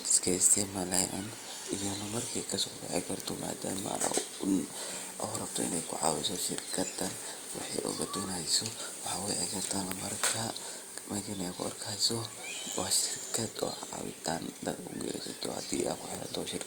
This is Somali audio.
ugu leedahay bulshada dhexdeeda sababtoo ah waxay kor u qaadaysaa nolol wadajir ah oo bulshada dhexdeeda ka hanaqaada. Marka nin haan ag taagan la tuso, waxa uu tilmaamayaa in uu ka qayb qaadanayo howlo muhiim u ah deegaanka sida uruurinta biyaha, ilaalinta nadaafadda, ama xataa hawlo dhaqan oo dhaqaalaha bulshada horumariya. Ninkaasi wuxuu astaan u yahay dadaal iyo is xilqaamid